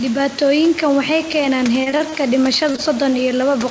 Dhibaatooyinkaan waxay keenaan heerka dhimashada sodon iyo laba